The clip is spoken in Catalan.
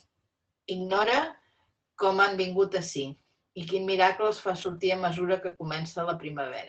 Ignore com han vingut ací i quin miracle els fa sortir a mesura que comença la primavera.